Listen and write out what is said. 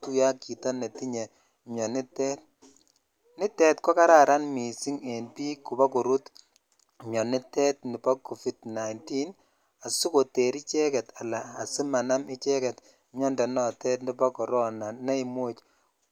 kotunye ak chito netinye tet nitet ko kararan missing en bik kobokorut nibo covet-19 asikoter ichek ala asimanam icheng miondoo nebo corona ne